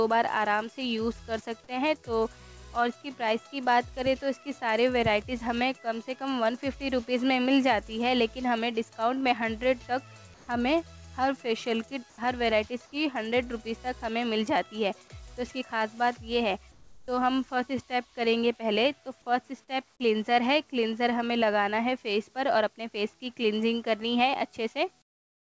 दो बार आराम से यूज़ कर सकते हैं तो और इसकी प्राइस की बात करें तो इसकी सारी वेराइटीज़ हमें कम से कम वन फिफ्टी रुपीज़ में मिल जाती है लेकिन हमें डिस्काउंट में हंड्रेड तक हमें हर फेशियल किट हर वेराइटीज़ की हंड्रेड रुपीज़ तक हमें मिल जाती है तो इसकी ख़ास बात ये है तो हम फर्स्ट स्टेप करेंगे पहले तो फर्स्ट स्टेप क्लिनज़र है क्लिनज़र हमें लगाना है फेस पर और अपने फेस की क्लिनजिंग करनी है अच्छे से